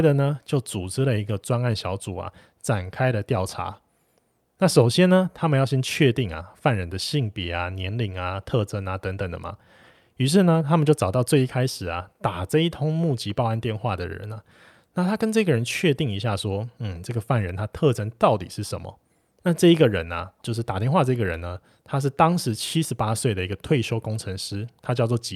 的呢就组织了一个专案小组啊，展开了调查。那首先呢，他们要先确定啊犯人的性别啊、年龄啊、特征啊等等的嘛。于是呢，他们就找到最一开始啊打这一通募集报案电话的人啊。那他跟这个人确定一下，说，嗯，这个犯人他特征到底是什么？那这一个人呢，就是打电话这个人呢，他是当时七十八岁的一个退休工程师，他叫做吉